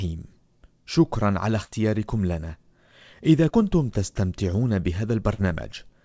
شكرا على اختياركم لنا اذا كنتم تستمتعون بهذا البرنامج